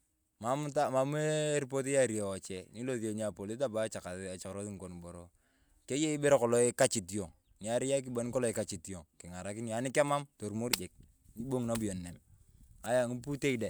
Emam mamu erepot iyaari yong wache. Nyilosi yong ni apolis tabar achakarosing’ikon boroo. Keyei kolong ibere ikachit iyong nyirai akibon kolong ikachit yong, king’arakini yong, king'arakini yong, ani kemamu toromor jik nyibong’i nabo yong nanam. Ayaa ng’iputei dee,